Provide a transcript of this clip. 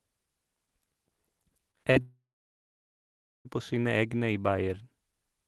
Edmund på sine egne i Bayern.